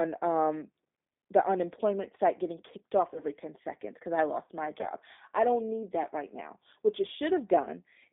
um the unemployment site getting kicked off every 10 seconds because I lost my job. I don't need that right now. What you should have done